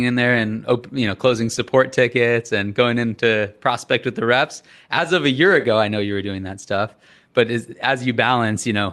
in there and you know closing support tickets and going into prospect with the reps? As of a year ago, I know you were doing that stuff, but as, as you balance, you know,